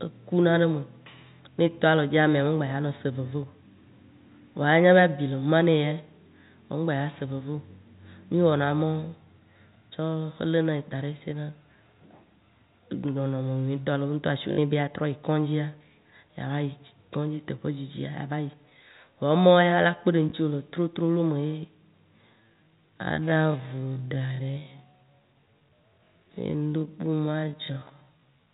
ekuna ɖe eme, ye tɔ alɔvi, amea ŋgba ya nɔ se veve o. Vɔa anya be abi le huma ne ye ya vɔa ŋgba dza se veve o. Mì wɔna mɔwo, tsɔ lenae danaɖi ce na nɔnɔme nyuitɔa nu. Wò ŋtɔ ashiwò ebe ya trɔ yi kɔ̃ŋdzia, ya va yi kɔ̃ŋdzi teƒe dzidzia ya va yi. Vɔ emɔwo ya la kpe ɖe ŋtiwo le trolo trolo me ye. Aɖa vu wò da ɖɛ ye ŋɖekpe ma dzɔ o.